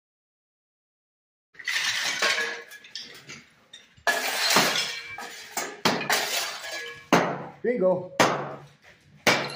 Bingo.